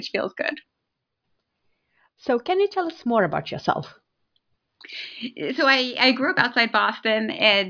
feels good. So, can you tell us more about yourself? so I, I grew up outside Boston and,